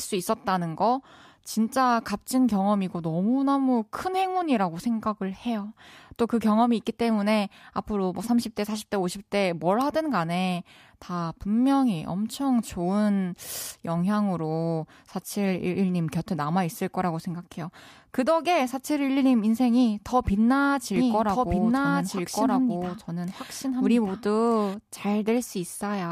수 있었다는 거, 진짜 값진 경험이고 너무너무 큰 행운이라고 생각을 해요. 또 그 경험이 있기 때문에 앞으로 뭐 30대, 40대, 50대 뭘 하든 간에 다 분명히 엄청 좋은 영향으로 4711님 곁에 남아있을 거라고 생각해요. 그 덕에 4711님 인생이 더 빛나질 거라고 저는 확신합니다. 우리 모두 잘 될 수 있어요.